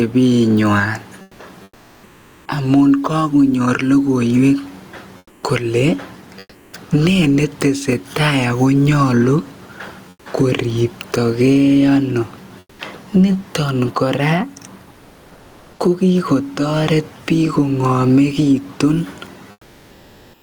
otebenywan amun kokonyor lokoiwek kolee nee netesetai ak konyolu koriptokei ano, niton kora ko kikotoret biik kongomekitun